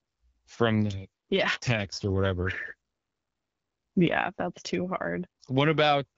from the yeah. text or whatever. Yeah, that's too hard. What about,